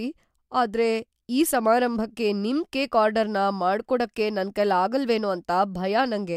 ಆದ್ರೆ ಆ ಸಮಾರಂಭಕ್ಕೆ ನಿಮ್ ಕೇಕ್ ಆರ್ಡರ್‌ನ ಮಾಡ್ಕೊಡಕ್ಕೆ ನನ್ಕೈಲಾಗಲ್ವೇನೋ ಅಂತ ಭಯ ನಂಗೆ.